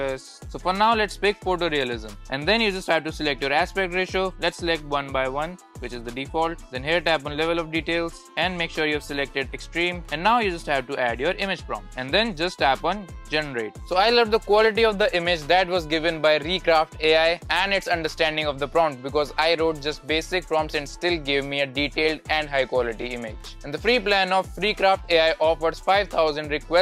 So for now, let's pick photorealism and then you just have to select your aspect ratio. Let's select one by one which is the default. Then here tap on level of details and make sure you've selected extreme. And now you just have to add your image prompt and then just tap on generate. So I love the quality of the image that was given by Recraft AI and its understanding of the prompt because I wrote just basic prompts and still gave me a detailed and high quality image. And the free plan of Freecraft AI offers 5000 requests